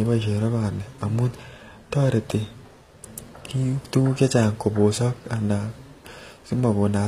ngeboisien rogoani amun toreti tuguk chechang kobosok asikobit komakon